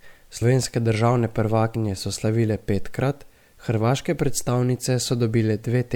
slovenske državne prvakinje so slavile petkrat, hrvaške predstavnice so dobile dve